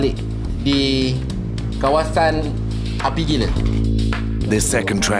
di kawasan api gila. This second